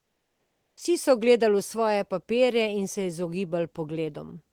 Vsi so gledali v svoje papirje in se izogibali pogledom.